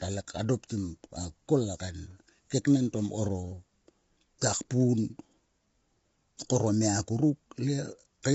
adoptim a kol a kaen keknen to mkor o tak pun mkor o mia akuruk le kael